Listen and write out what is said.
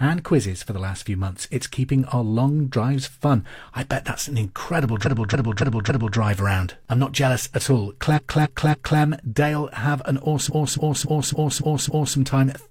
and quizzes for the last few months. It's keeping our long drives fun. I bet that's an incredible drive around. I'm not jealous at all. Clem, Dale, have an awesome time.